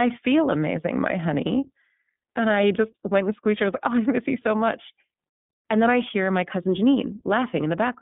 I feel amazing, my honey. And I just went and squeezed her. I was like, oh, I miss you so much. And then I hear my cousin Janine laughing in the